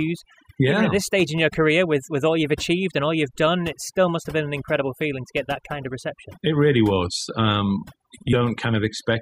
Yeah. Even at this stage in your career, with, with all you've achieved and all you've done, it still must have been an incredible feeling to get that kind of reception. It really was. Um, you don't kind of expect